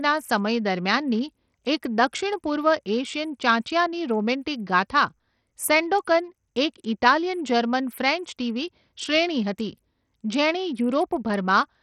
સમય દરમિયાનની એક દક્ષિણપૂર્વ એશિયન ચાંચિયાની રોમેન્ટિક ગાથા, સેંડોકન, એક ઇટાલિયન જર્મન ફ્રેન્ચ ટીવી શ્રેણી હતી જેણે યુરોપભરમાં